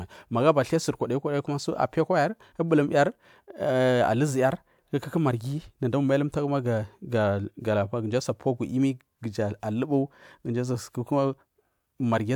magu abathai sur kwadai kwadai ku ko dugu piyakwayar ubuhumyar luzuyar kuku marghi nada uturi mai alumtagu ga paya mji asa pogu agu emi kuga apida kuja lubu kuma marghi